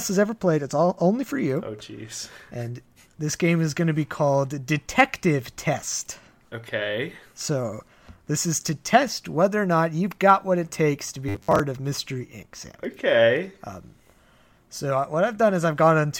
else has ever played. It's all only for you. Oh jeez. And this game is going to be called Detective Test. Okay. So this is to test whether or not you've got what it takes to be a part of Mystery Inc. Sam. Okay. Um, so uh, what I've done is I've gone onto